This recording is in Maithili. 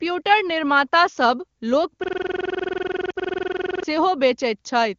कंप्यूटर निर्मातासभ लोकप्रिय सेहो बेचैत छथि।